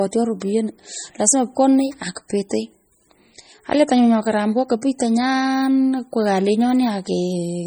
potyo ropyenu, lasma pkooii akupetei, aletanyu nyo karam nyo kopichtonyon, akwoghan lenyoni ake